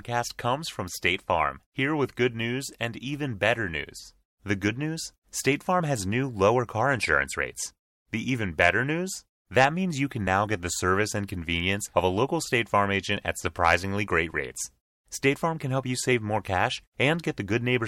podcast comes from State Farm, here with good news and even better news. The good news? State Farm has new lower car insurance rates. The even better news? That means you can now get the service and convenience of a local State Farm agent at surprisingly great rates. State Farm can help you save more cash and get the good neighbor